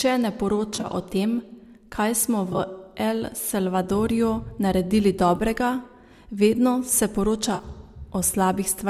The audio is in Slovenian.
ne poroča o tem, kaj smo v El Salvadorju naredili dobrega, vedno se poroča o slabih